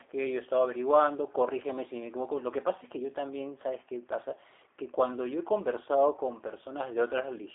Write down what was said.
que yo estaba averiguando, corrígeme si me equivoco. Lo que pasa es que yo también, ¿sabes qué pasa? Que cuando yo he conversado con personas de otras